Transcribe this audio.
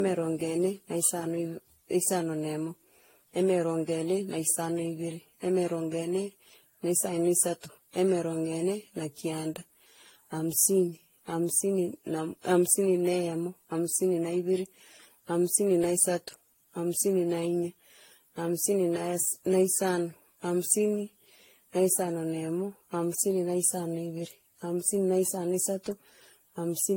emerongo ene na isano ibe isano na emo, emerongo ene na isano ibere emerongo ene na isaino isato emerongo ene na kianda hamsini hamsini na hamsini na eyemo hamsini na ibere hamsini na isato hamsini na inye hamsini na es na isano hamsini na isano na emo hamsini na isano ibere hamsini na isano isato hamsini